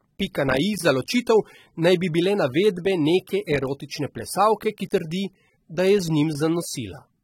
Pika na i za ločitev naj bi bile navedbe neke erotične plesalke, ki trdi, da je z njim zanosila.